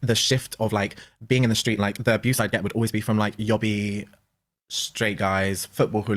the shift of like, being in the street, like the abuse I'd get would always be from like yobby straight guys, football